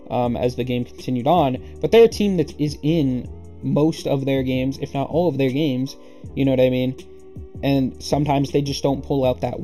um, as the game continued on. But they're a team that is in most of their games, if not all of their games. You know what I mean? And sometimes they just don't pull out that